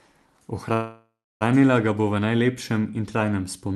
Ohranila ga bo v najlepšem in trajnem